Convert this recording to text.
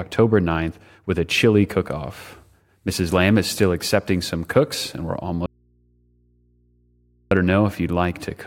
October 9th, with a chili cook off. Mrs. Lamb is still accepting some cooks, and we're almost let her know if you'd like to